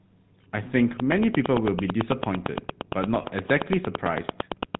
I think many people will be disappointed but not exactly surprised